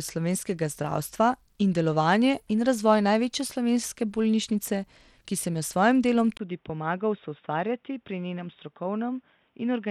slovenskega zdravstva in delovanje in razvoj največje slovenske bolnišnice, ki sem jo s svojim delom tudi pomagal soustvarjati pri njenem strokovnem in